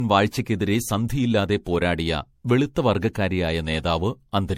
വാഴ്ചക്കെതിരെ സന്ധിയില്ലാതെ പോരാടിയ വെളുത്ത വർഗ്ഗക്കാരിയായ നേതാവ് അന്തരിച്ചു